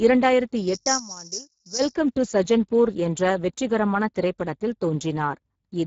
இரண்டாயிரத்து எட்டாம் ஆண்டில், வெல்கம் டு சஜ்ஜன்பூர் என்ற வெற்றிகரமான திரைப்படத்தில் தோன்றினார்,